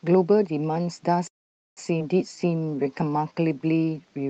global demands does seem indeed seem ray